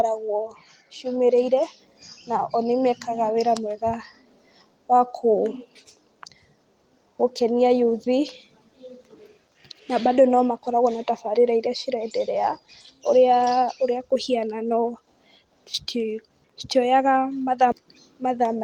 cikoragwo ciumĩrĩire na o nĩmekaga wĩra mwega wagũkenia yuthi, na bado no makoragwo na tabarĩra iria ciraenderea ũrĩa kũhiana no citioyaga mathaa mathaa